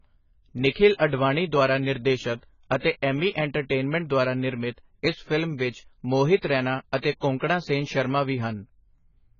ਨਿਖਿਲ ਅਡਵਾਨੀ ਦੁਆਰਾ ਨਿਰਦੇਸ਼ਤ ਅਤੇ ਐੱਮੀ ਐਂਟਰਟੇਨਮੈਂਟ ਦੁਆਰਾ ਨਿਰਮਿਤ ਇਸ ਫਿਲਮ ਵਿੱਚ ਮੋਹਿਤ ਰੈਨਾ ਅਤੇ ਕੋਂਕਣਾ ਸੇਨ ਸ਼ਰਮਾ ਵੀ ਹਨ।